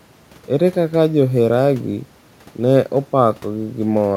Ere kaka joheragi ne opakogi gi mor?